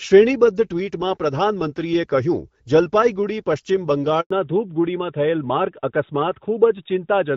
શ્રેણીબદ્ધ ટિ્વટમાં પ્રધાનમંત્રીએ કહ્યું, જલપાઇગુડી પશ્ચિમ બંગાળના ધૂપગુડીમાં થયેલ માર્ગ અકસ્માત ખૂબ જ ચિંતાજનક